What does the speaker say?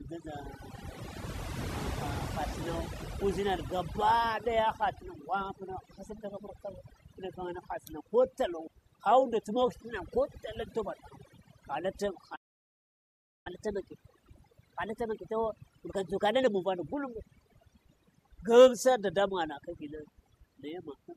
dza-dza a-a-a sləna wo, uzina ɗa gaabaa daya na ghwaŋa hesəmsaka-peɗ alfaŋa na ha sləna ko talu, ha unda t'mog sləna ko tala ŋ toba tahaŋ wu, hala tamk hala tamakitu, hala tamaki ta wo wurka ndzuka ɗana mun vana guɗumma, gəmsa dada muwa ɗa kagi na naye ma ka